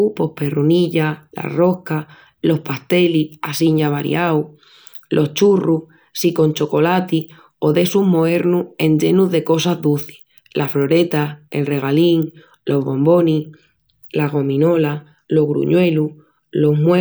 pos perrunillas, las roscas, los pastelis assín ya variaus, los churrus si con chocolati o d'essus moernus enllenus de cosas ducis, las froretas el regalín, los bombonis, las gominolas, los gruñuelus, los